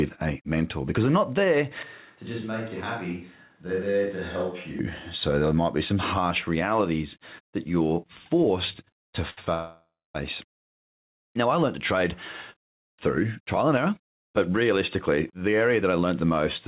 with a mentor because they're not there to just make you happy they're there to help you so there might be some harsh realities that you're forced to face now i learned to trade through trial and error but realistically, the area that I learnt the most, the